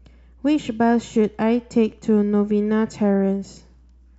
which bus should I take to Novena Terrace